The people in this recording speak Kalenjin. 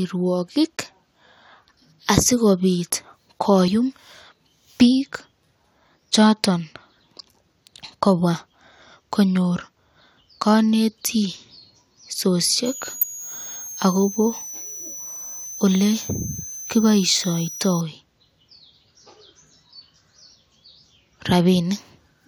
kirwokik asikopit koyum biik choton kopa konyor konetishoshek akobo ole kiboishoito rapinik